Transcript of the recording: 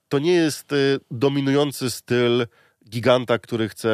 to nie jest y, dominujący styl giganta, który chce